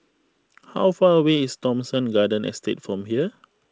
how far away is Thomson Garden Estate from here